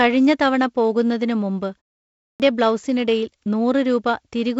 കഴിഞ്ഞ തവണ പോകുന്നതിനു മുമ്പ് എൻ്റെ ബ്ലൗസിനിടയിൽ നൂറ് രുപാ